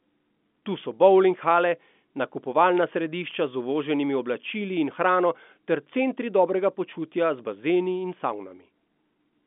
Tu so bovling hale, nakupovalna središča z uvoženimi oblačili in hrano ter centri dobrega počutja z bazeni in savnami.